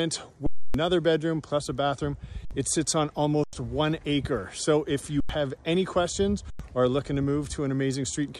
with another bedroom plus a bathroom. It sits on almost one acre. So if you have any questions or are looking to move to an amazing street in